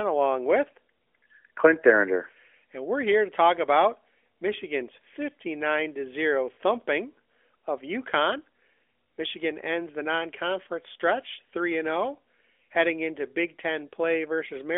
along with Clint Derringer, and we're here to talk about Michigan's 59 to 0 thumping of UConn. Michigan ends the non-conference stretch 3 and 0, heading into Big 10 play versus